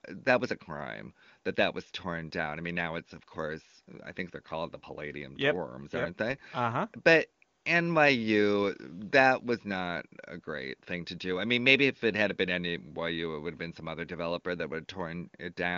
that was a crime that that was torn down. I mean, now it's, of course, I think they're called the Palladium yep. Dorms, aren't they? Uh huh. But NYU, that was not a great thing to do. I mean, maybe if it had been NYU, it would have been some other developer that would have torn it down.